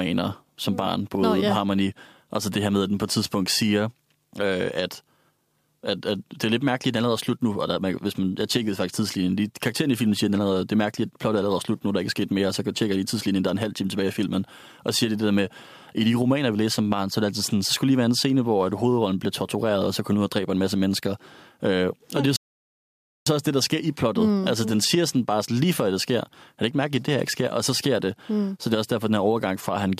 som mm. barn, både Nå, ja. Harmony Altså det her med, at den på et tidspunkt siger, øh, at, at, at det er lidt mærkeligt, at den allerede er slut nu. Og der, man, hvis man, jeg tjekkede faktisk tidslinjen. De karakteren i filmen siger, at den allerede, det er mærkeligt, at plottet er allerede slut nu, der ikke er sket mere. Og så kan jeg lige tidslinjen, der er en halv time tilbage i filmen. Og siger det der med, i de romaner, vi læser som barn, så, er det altid sådan, så skulle lige være en scene, hvor at hovedrollen bliver tortureret, og så kunne ud og dræber en masse mennesker. Øh, og det er jo så også det, der sker i plottet. Mm. Altså, den siger sådan bare lige før det sker, Han er ikke mærkeligt, at det her ikke sker? Og så sker det. Mm. Så det er også derfor, den her overgang fra, at han